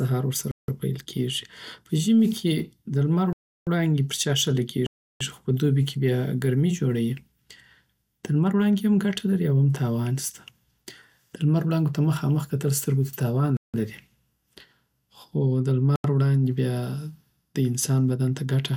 سهار ورسره پیل کیږی په ژمی کی دلمروانګی پرچاښه لګیږی خو په دوبی کی بیا ګرمی جوړیی دلمروانګی هم ګټه لری او هم یی تاوان سته دلمروانګوته مخامخ کتل سترګوته تاوان لری خو دلمړ وړاندی بیا دانسان بدن ته ګټه